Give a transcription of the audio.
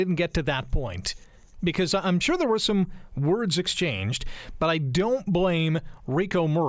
didn't get to that point because I'm sure there were some words exchanged, but I don't blame Rico